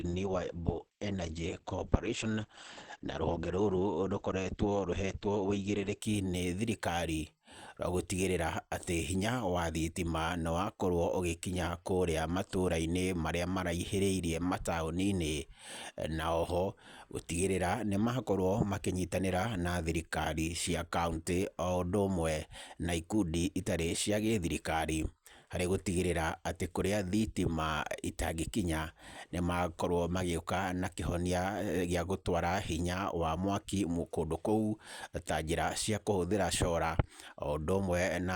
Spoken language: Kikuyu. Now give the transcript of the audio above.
Renewable Energy Coorperation, na rũhonge rũrũ rũkoretwo rũhetwo wĩigĩrĩrĩki nĩ thirikari wa gũtigĩrĩra atĩ hinya wa thitima nĩwakorwo ũgĩkinya kũũrĩa matũũra-inĩ marĩa maraihĩrĩirie mataũni-inĩ, na oho gũtigĩrĩra nĩmakorwo makĩnyitanĩra na thirikari cia kaũntĩ oũndũ ũmwe na ikundi itarĩ cia gĩthirikari, harĩ gũtigĩrĩra atĩ kũrĩa thitima itangĩkinya nĩmakorwo magĩũka na kĩhonia gĩa gũtwara hinya wa mwaki mũ, kũndũ kũu ta njĩra cia kũhũthĩra solar oũndũ ũmwe na